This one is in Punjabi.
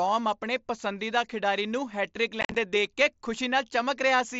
ਟੌਮ ਆਪਣੇ ਪਸੰਦੀਦਾ ਖਿਡਾਰੀ ਨੂੰ ਹੈਟ੍ਰਿਕ ਲੈਂਦੇ ਦੇਖ ਕੇ ਖੁਸ਼ੀ ਨਾਲ ਚਮਕ ਰਿਹਾ